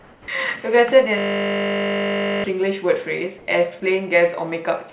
the question is Singlish word phrase explain guess or make-up it's